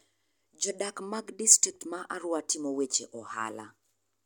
Jodak mag distrikt ma Arua timo weche ohala.